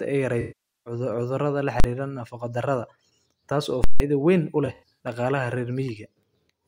ay yeeraiso cudo-cudurrada la xiriiran nafaqo-darrada taas oo faaiido weyn u leh dhaqaale harereer miyiga.